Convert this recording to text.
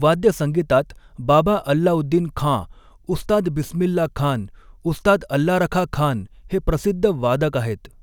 वाद्यसंगीतात बाबा अल्लाउद्दीन खाँ उस्ताद बिसमिल्ला खाऩ उस्ताद अल्लारखा खान हे प्रसिद्ध वादक आहेत.